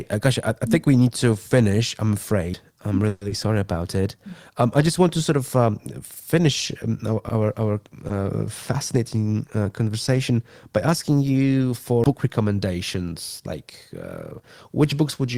uh, gosh, I, I, think we need to finish. I'm afraid. I'm really, sorry about it. Um, I just want to sort of um, finish um, our, our uh, fascinating uh, conversation by asking you for book recommendations. Like, uh, which books would